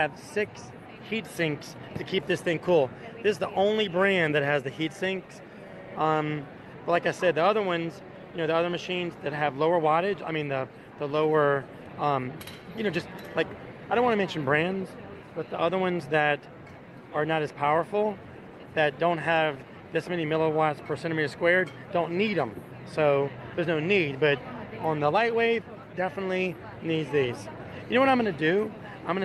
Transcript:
have six heat sinks to keep this thing cool. This is the only brand that has the heat sinks. Um, but like I said, the other ones, you know, the other machines that have lower wattage, I mean, the, the lower, um, you know, just like I don't want to mention brands, but the other ones that are not as powerful, that don't have this many milliwatts per centimeter squared, don't need them. So there's no need. But on the lightwave, definitely needs these. You know what I'm gonna do? I'm gonna